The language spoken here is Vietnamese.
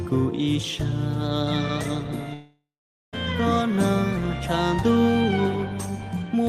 cụ y sa có na chan tu mua